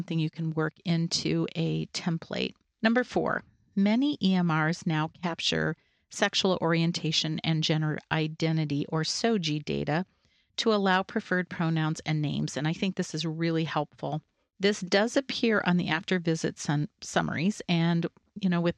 something you can work into a template. Number four, many EMRs now capture sexual orientation and gender identity or SOGI data to allow preferred pronouns and names. And I think this is really helpful this does appear on the after visit summaries and you know, with